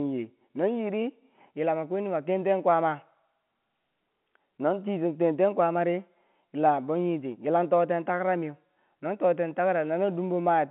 yi, non yi ri yila ma kwen ma ken ten kwaama non chiiten ken ten kwaama ri, yila bou yiti yila toten takaramiu, non toten takarau lano dumbo maye